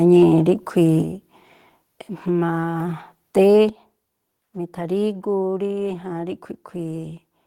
ríꞌkhui̱ jma̱a téé, mi̱tha̱rígu rí jan ríꞌkhui̱ a̱ꞌkhui̱